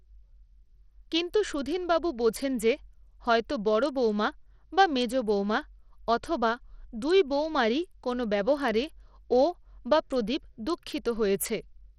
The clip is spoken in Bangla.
কিন্তু সুধীনবাবু বোঝেন যে, হয়তো বড় বৌমা বা মেজ বৌমা, অথবা দুই বৌমারই কোনো ব্যবহারে, ও, বা প্রদীপ দুঃখিত হয়েছে